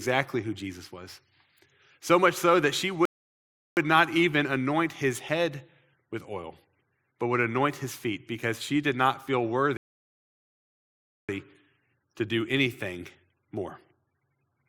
exactly who Jesus was. So much so that she would not even anoint his head with oil, but would anoint his feet because she did not feel worthy to do anything more.